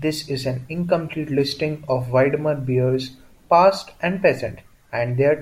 This is an incomplete listing of Widmer beers, past and present, and their